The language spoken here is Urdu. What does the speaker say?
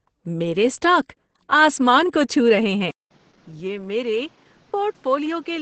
میرے اسٹاک آسمان کو چھو رہے ہیں! یہ میرے پورٹ فولیو کے